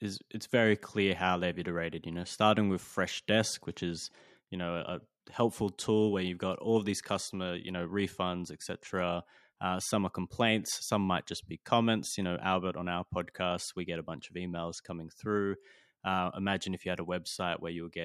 is it's very clear how they've iterated. You know, starting with Fresh Desk, which is you know a helpful tool where you've got all of these customer you know refunds, etc uh, some are complaints, some might just be comments. You know, Albert on our podcast, we get a bunch of emails coming through. Uh, imagine if you had a website where you were